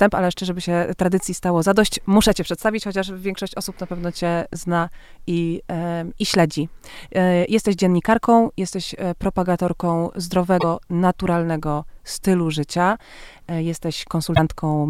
wstęp, ale jeszcze, żeby się tradycji stało zadość, muszę cię przedstawić, chociaż większość osób na pewno cię zna i, e, i śledzi. Jesteś dziennikarką, jesteś propagatorką zdrowego, naturalnego stylu życia. Jesteś konsultantką